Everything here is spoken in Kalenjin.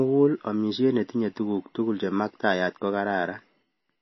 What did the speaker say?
komugul amishet netinye tuguk chemaktaat ko kararan